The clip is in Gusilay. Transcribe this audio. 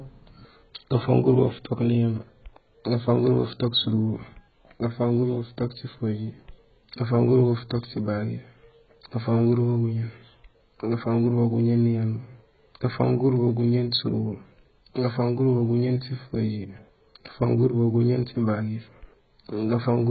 gafang gurubo futook niyanuur, gafang gurubo futook surubo, gafang gurubo futook sifojiir, gafang gurubo futook sibagiir, gafang gurubo guñéén, gafang gurubo guñéén niyanuur, gafang gurubo guñéén surubo, gafang gurubo guñéén sifojiir, gafang gurubo guñéén sibagiir, gafang